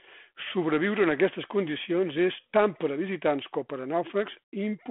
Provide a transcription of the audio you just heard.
Sobreviure en aquestes condicions és, tant per a visitants com per a nàufrags,